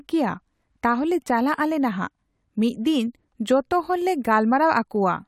ᱴᱷᱤᱠᱜᱮᱭᱟ ᱛᱟᱦᱚᱞᱮ ᱪᱟᱞᱟᱜ ᱟᱞᱮ ᱱᱟᱦᱟᱜ ᱢᱤᱫ ᱫᱤᱱ ᱡᱚᱛᱚ ᱦᱚᱲᱞᱮ ᱜᱟᱞᱢᱟᱨᱟᱣ ᱟᱠᱩᱣᱟ ᱾